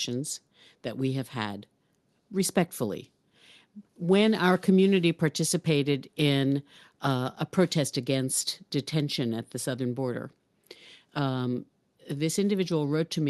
that we have had respectfully. When our community participated in uh, a protest against detention at the southern border, um, this individual wrote to me